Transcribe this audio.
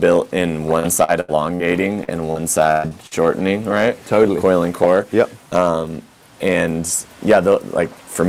built in one side elongating and one side shortening, right? Totally. Coiling core. Yep. Um, and yeah, the, like for